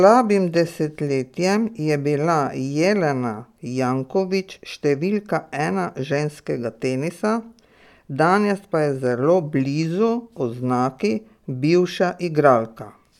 slabim desetletjem je bila Jelena Janković številka ena ženskega tenisa, danes pa je zelo blizu oznaki bivša igralka.